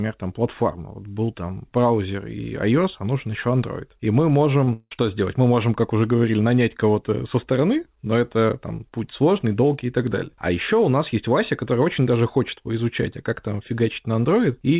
там платформа, вот был там браузер и iOS, а нужен еще Android. И мы можем что сделать? Мы можем, как уже говорили, нанять кого-то со стороны, но это там путь сложный, долгий и так далее. А еще у нас есть Вася, который очень даже хочет поизучать, а как там фигачить на Android и